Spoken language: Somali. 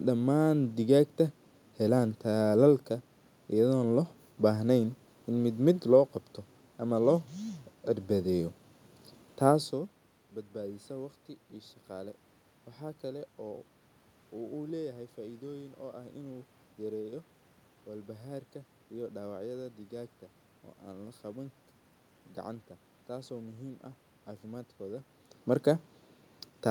in mid mid lo qabto ona lo cirbadeyo, tas oo badbadiso waqti iyo shaqale, tasi oo leyahay in u yareyo walbaharka digaga an laqawan